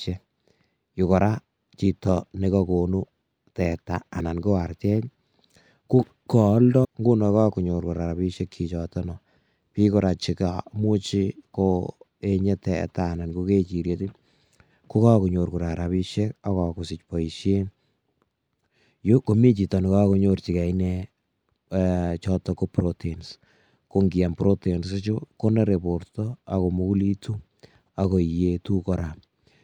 Yu kora, chito ne kakonu teta anan ko artet, ko kaaldai. Nguno kakonyor kora rabishiek chichotono. Mii kora chekamuchi koenye teta anan ko kejiriet, kokakonyor kora rabishiek, akakosich boisiet. Yu, komi chito ne kakonyorchikei inee um chotok ko proteins. Ko ngiam proteins chu, konere borto, agomugulitu, ago iyetu kora.